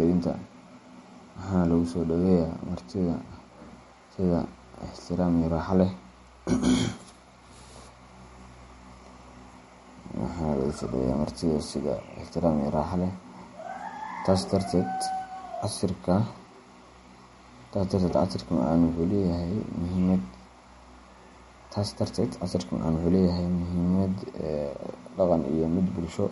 waxaana lagu soo dhoweeyaa martida sida ikhtiraam iyo raaxo leh. Taas darteed, casiirka macaan wuxuu leeyahay muhiimad dhaqan iyo mid bulsho